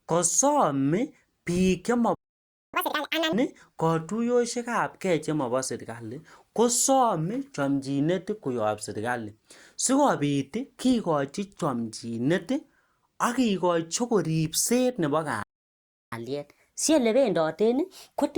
kasam bik chemoboo serkali kosom chamchindet sikikochii ribset neboo kalyet